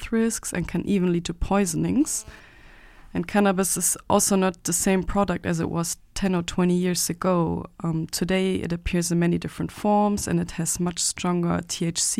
risks and can even lead to poisonings. And cannabis is also not the same product as it was 10 or 20 years ago. Um, today, it appears in many different forms and it has much stronger THC